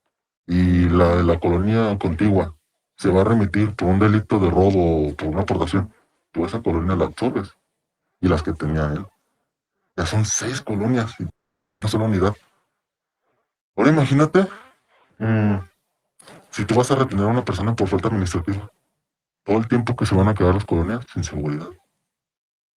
y la de la colonia contigua se va a remitir por un delito de robo o por una aportación, tú esa colonia la absorbes y las que tenía él. Ya son seis colonias y sola unidad. Ahora imagínate mm. si tú vas a retener a una persona por falta administrativa. Todo el tiempo que se van a quedar los colonias sin seguridad.